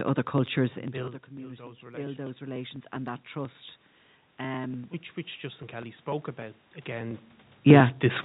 other cultures, into build, other communities, build those, build those relations, and that trust. Um, which which Justin Kelly spoke about again. Yeah. This, this,